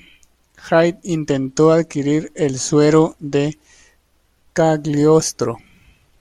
Hyde intentó adquirir el suero de Cagliostro.